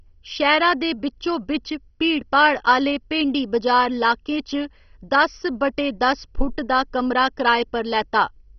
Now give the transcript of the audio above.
शैह्‌रा दे बिच्चो बिच्च भीड़ भाड़ आह्‌‌‌ले भेंडी बजार लाकें च दस बटे दस फुट्ट दा कमरा किराए पर लैता।